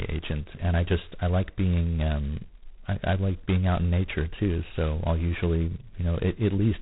agent, and I just I like being. Um, I, like being out in nature too, so I'll usually, you know, at least,